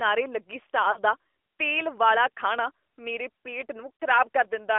ਕੀਨਾਰੇ ਲੱਗੀ ਸਟਾਲ ਦਾ ਤੇਲ ਵਾਲੇ ਖਾਣਾ ਮੇਰੇ ਪੇਟ ਨੂੰ ਖ਼ਰਾਬ ਕਰ ਦਿੰਦਾ